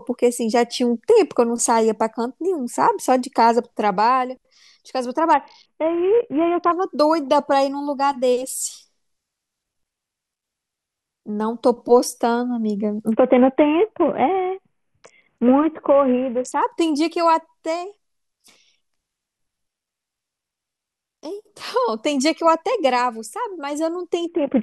porque assim, já tinha um tempo que eu não saía pra canto nenhum, sabe? Só de casa pro trabalho, de casa pro trabalho. E aí, e aí eu tava doida pra ir num lugar desse. Não tô postando, amiga. Não tô tendo tempo. é? Muito corrido, sabe? Tem dia que eu até. Então, tem dia que eu até gravo, sabe? Mas eu não tenho tempo